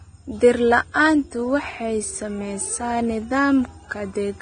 Dhir la'aantu waxay saamaysaa nidaamka